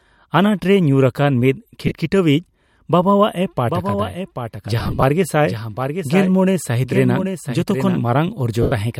ᱟᱱᱟᱴ ᱨᱮᱭ ᱧᱩᱨᱟᱠᱟᱱ ᱢᱤᱫ ᱠᱷᱤᱴ ᱠᱷᱤᱴᱟᱣᱤᱡ ᱵᱟᱵᱟᱣᱟᱜ ᱮ ᱯᱟᱴᱷ ᱟᱠᱟᱫᱟᱭ, ᱡᱟᱦᱟ ᱵᱟᱨᱜᱮᱥᱟᱭ ᱜᱮᱞᱢᱚᱲᱮ ᱥᱟᱹᱦᱤᱛ ᱨᱮᱱᱟᱜ ᱡᱚᱛᱚ ᱠᱷᱚᱱ ᱢᱟᱨᱟᱝ ᱚᱨᱡᱚ ᱛᱟᱦᱮ